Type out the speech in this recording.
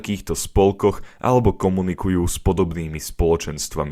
takýchto spolkoch alebo komunikujú s podobnými spoločenstvami.